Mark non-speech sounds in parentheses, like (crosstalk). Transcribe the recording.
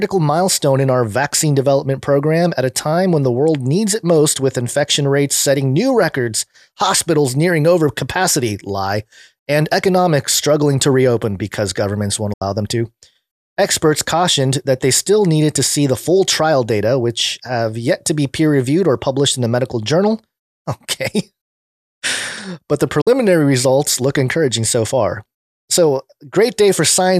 critical milestone in our vaccine development program at a time when the world needs it most, with infection rates setting new records, hospitals nearing over capacity, lie, and economics struggling to reopen because governments won't allow them to. Experts cautioned that they still needed to see the full trial data, which have yet to be peer reviewed or published in a medical journal. (laughs) Okay but the preliminary results look encouraging so far. So, great day for science